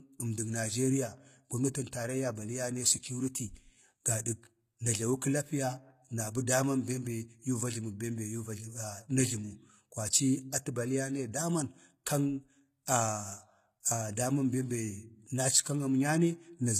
əmdən nijeriya, gomnatin taraiyya baliyane səkiuriti gadək na jləwə kəlapiya, na bə daman bem be yu va jləmək bem be yu kwaci atə baliyane daman kan daman bem be naskag dalak əmnyaa ne na